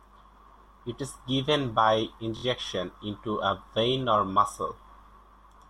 It is given by injection into a vein or muscle.